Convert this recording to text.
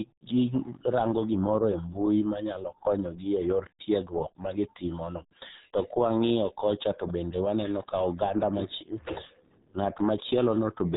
girango gimoro e mbui manyalo konyogi e yor tiegruok magitimono. To kawang'iyo kocha tobende waneno ka oganda machielo, ng'at machielono to